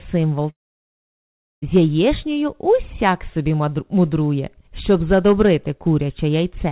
символ З яєшнею усяк собі мудрує, щоб задобрити куряче яйце.